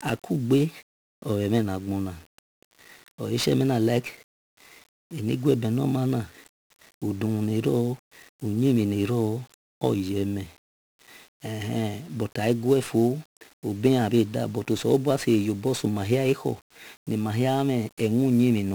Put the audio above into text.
arughe a re oghe mhe na ghona ole sheme na lake ni gue ben nor manaiduwu nero uyimhi neeo uyimhi neeo oyeme ehe but ague fo obilan bhe da but oselobua seue ri oboe suma ekha ni maman